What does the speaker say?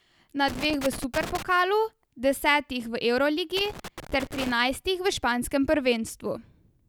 Na dveh v superpokalu, desetih v evroligi ter trinajstih v španskem prvenstvu.